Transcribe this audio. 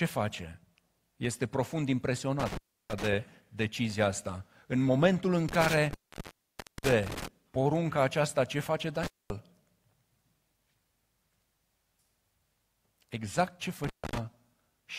face? Este profund impresionat, de decizia asta. În momentul în porunca aceasta, ce face Daniel? Exact ce făcea și